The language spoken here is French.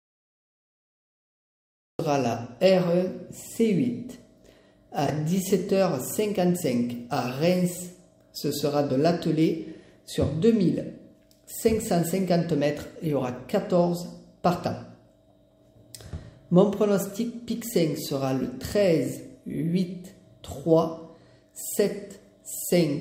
la sera la REC C8 à 17h55 à Reims. Ce sera de l'atelier sur 2550 mètres. et Il y aura 14 partants. Mon pronostic PIC 5 sera le 13, 8, 3, 7, 5,